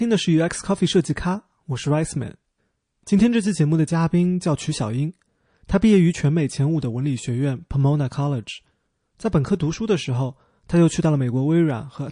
的是 UX Coffee 设计咖，我是 Rice Man。今天这期节目的嘉宾叫曲小英，她毕业于全美前五的文理学院 Pomona College，在本科读书的时候，她又去到了美国微软和